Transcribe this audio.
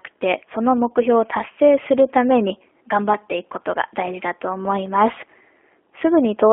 くて、その目標を達成するために頑張っていくことが大事だと思います。すぐに到